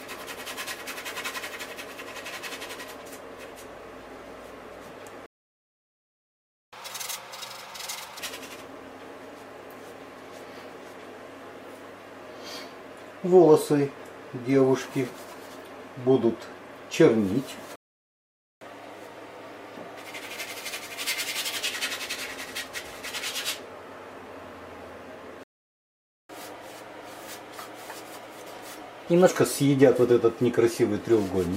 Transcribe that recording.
волосы девушки будут чернить немножко съедят вот этот некрасивый треугольник